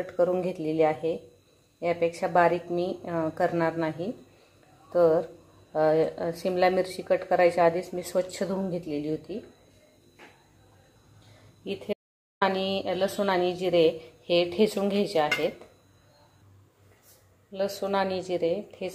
करून घेतलेली आहे यापेक्षा बारीक मी करणार नाही तर शिमला मिरची कट करायच्या आधीच मी स्वच्छ धुवून घेतलेली होती इथे आणि लसूण आणि जिरे हे ठेचून घ्यायचे आहेत लसूण आणि जिरे ठेचून